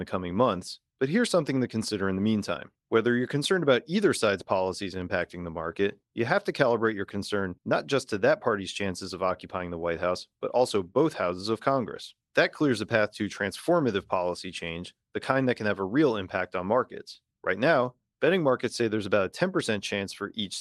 the coming months, but here's something to consider in the meantime. Whether you're concerned about either side's policies impacting the market, you have to calibrate your concern not just to that party's chances of occupying the White House, but also both houses of Congress. That clears the path to transformative policy change, the kind that can have a real impact on markets. Right now, betting markets say there's about a 10% chance for each